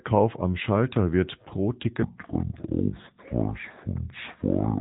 Kauf am Schalter wird pro Ticket ein Aufpreis von zwei